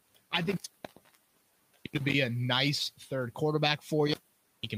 I be a nice third quarterback for can